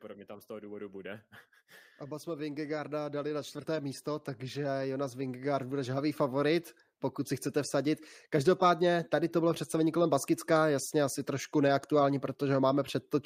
tam z toho důvodu bude. Oba jsme Wingarda dali na čtvrté místo, takže Jonas Wingard bude žhavý favorit, pokud si chcete vsadit. Každopádně tady to bylo představení kolem Baskická, jasně asi trošku neaktuální, protože ho máme předtočené